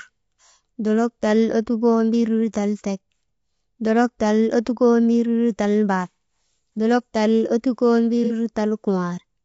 dolok tal ottukoo mbir tal tek, dolok tal ottukoo mbir tal mbaar, dolok tal ottukoo mbir tal kuŋaal,